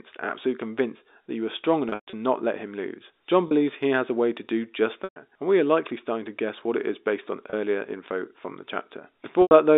absolutely convinced, that you are strong enough to not let him lose. Jon believes he has a way to do just that, and we are likely starting to guess what it is based on earlier info from the chapter. Before that,